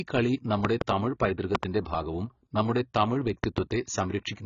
കളി നമ്മുടെ തമിഴ് പൈതൃകത്തിന്റെ ഭാഗവും നമ്മുടെ തമിഴ് വ്യക്തിത്വത്തെ സംരക്ഷിക്കുന്നതുമാണ്.